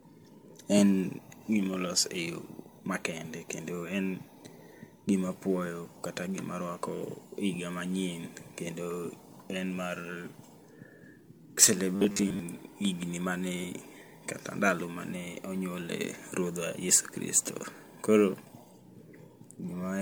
en gimolos e yo ma kende kendo en gima puoyo kata gima rwako higa manyien. Kendo en mar celebrating higni mane kata ndalo mane onyuole Ruodhwa Yesu Kristo. Koro gima